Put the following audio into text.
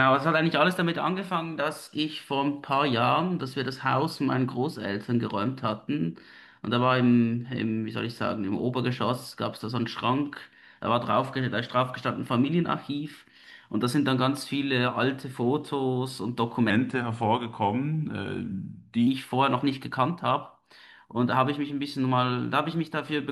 genau. Es hat eigentlich alles damit angefangen, dass ich vor ein paar Jahren, dass wir das Haus meinen Großeltern geräumt hatten. Und da war im, im, wie soll ich sagen, im Obergeschoss gab es da so einen Schrank. Da war drauf, da ist drauf gestanden Familienarchiv. Und da sind dann ganz viele alte Fotos und Dokumente hervorgekommen, äh, die ich vorher noch nicht gekannt habe. Und da habe ich mich ein bisschen mal, da habe ich mich dafür